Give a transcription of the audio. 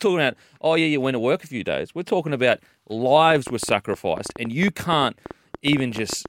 talking about, oh, yeah, you went to work a few days. We're talking about lives were sacrificed, and you can't even just